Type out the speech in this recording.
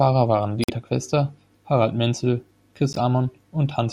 waren Dieter Quester, Harald Menzel, Chris Amon und